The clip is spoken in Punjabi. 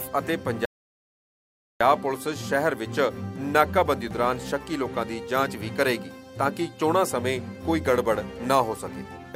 ਅਤੇ ਪੰਜਾਬ ਪੁਲਿਸ ਸ਼ਹਿਰ ਵਿੱਚ ਨਾਕਾਬੰਦੀ ਦੌਰਾਨ ਸ਼ੱਕੀ ਲੋਕਾਂ ਦੀ ਜਾਂਚ ਵੀ ਕਰੇਗੀ ਤਾਂ ਕਿ ਚੋਣਾਂ ਸਮੇਂ ਕੋਈ ਗੜਬੜ ਨਾ ਹੋ ਸਕੇ